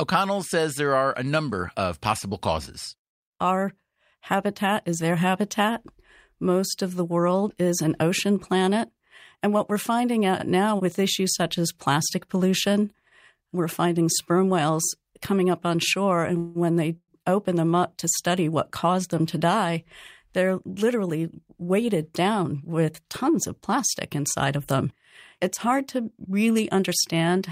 O'Connell says there are a number of possible causes. Our habitat is their habitat. Most of the world is an ocean planet. And what we're finding out now with issues such as plastic pollution, we're finding sperm whales coming up on shore. And when they open them up to study what caused them to die, they're literally weighted down with tons of plastic inside of them. It's hard to really understand